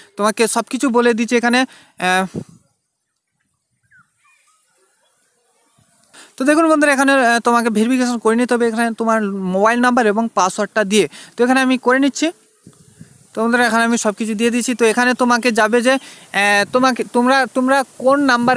তোমাকে সব কিছু বলে দিচ্ছি এখানে তো দেখুন বন্ধুরা এখানে তোমাকে ভেরিফিকেশন করে নিতে হবে এখানে তোমার মোবাইল নাম্বার এবং পাসওয়ার্ডটা দিয়ে তো এখানে আমি করে নিচ্ছি তো বন্ধুরা এখানে আমি সব কিছু দিয়ে দিচ্ছি তো এখানে তোমাকে যাবে যে তোমাকে তোমরা তোমরা কোন নাম্বারে